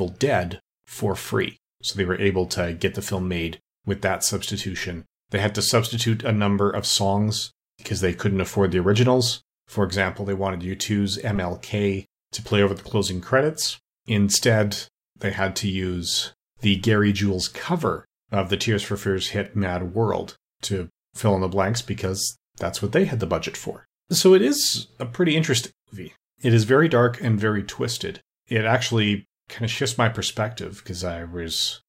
Dead for free. So they were able to get the film made with that substitution. They had to substitute a number of songs because they couldn't afford the originals. For example, they wanted U2's MLK to play over the closing credits. Instead, they had to use the Gary Jules cover of the Tears for Fears hit Mad World to fill in the blanks because that's what they had the budget for. So it is a pretty interesting movie. It is very dark and very twisted. It actually kind of shifts my perspective because I was